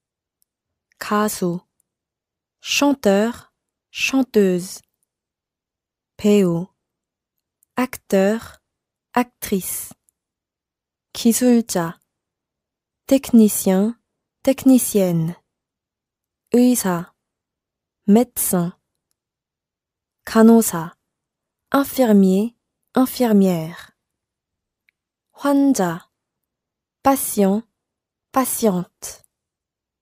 가수, chanteur, chanteuse. peo, acteur, actrice. kisulja, technicien, technicienne. uisa, médecin. kanosa, infirmier, infirmière. 환자, patient, patiente.